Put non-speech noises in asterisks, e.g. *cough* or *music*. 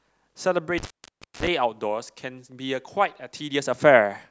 celebrating Day outdoors can *unintelligible* be quite a tedious affair